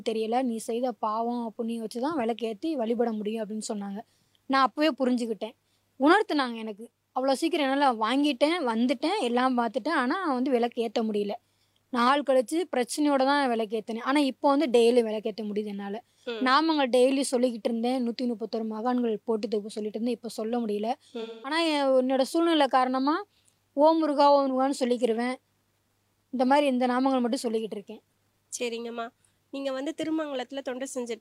தெரியல நீ செய்த பாவம் அப்படின்னு வச்சு தான் விளக்கு ஏற்றி வழிபட முடியும் அப்படின்னு சொன்னாங்க நான் அப்போவே புரிஞ்சுக்கிட்டேன் உணர்த்துனாங்க எனக்கு அவ்வளோ சீக்கிரம் என்னால் வாங்கிட்டேன் வந்துட்டேன் எல்லாம் பார்த்துட்டேன் ஆனால் வந்து விளக்கு ஏற்ற முடியல நாள் கழிச்சு பிரச்சனையோட தான் விளக்கு ஏற்றினேன் ஆனால் இப்போ வந்து டெய்லி விளக்கு ஏற்ற முடியுது என்னால் நாமங்கள் டெய்லி சொல்லிக்கிட்டு இருந்தேன் நூற்றி முப்பத்தொரு மகான்கள் போட்டு தப்பு சொல்லிட்டு இருந்தேன் இப்போ சொல்ல முடியல ஆனால் என்னோட சூழ்நிலை காரணமாக ஓ முருகா ஓ முருகான்னு சொல்லிக்கிருவேன் இந்த மாதிரி இந்த நாமங்கள் மட்டும் சொல்லிக்கிட்டு இருக்கேன் சரிங்கம்மா நீங்கள் வந்து திருமங்கலத்தில் தொண்டு